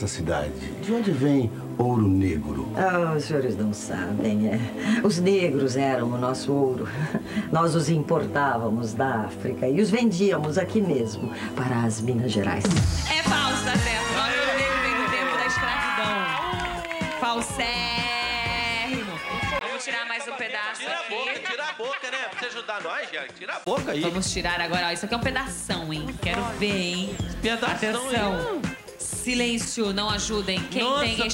cidade. De onde vem Ouro Negro? Ah, oh, os senhores não sabem. É. Os negros eram o nosso ouro. Nós os importávamos da África e os vendíamos aqui mesmo, para as Minas Gerais. É falso, né? tá certo. Nosso ouro negro vem do tempo da escravidão. Falsé. Vamos tirar mais um pedaço Tira a boca, tira a boca, né? Pra você ajudar nós, gente. Tira a boca aí. Vamos tirar agora. Ó, isso aqui é um pedação, hein? Quero ver, hein? Pedação, Atenção. Hein? Silêncio, não ajudem. Quem Nossa, tem